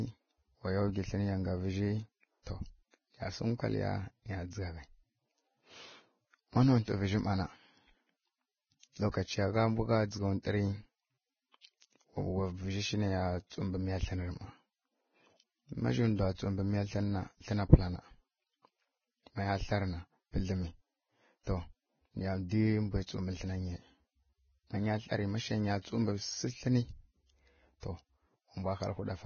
waya wgwi tlǝnǝ ya ga vǝzji to niya sǝ nkwalǝya niya dzǝgha ghai ma nontǝ vǝzji ma na lokaciya gha bu gha dzǝgha ntwǝri wa vǝzji shi neya tsu mbi tlenǝ yarǝ ma ma zje ndwa tsu mbǝ miya tlǝnǝ na tlǝna pǝla na maya tlarǝ na pǝdlǝmi to niya di mbwǝ tsu di tlǝna nyi ma nya tlari ma zje nya tsu mbǝ mǝlǝ tlǝni to wa mbwa halǝhwǝ ɗafa